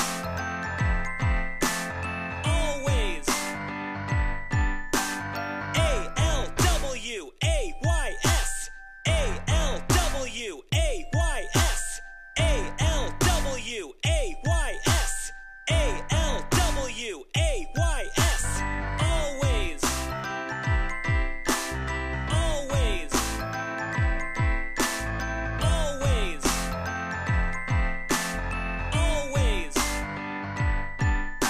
W A Y S A L W A Y S A L W A Y S. Always. Always.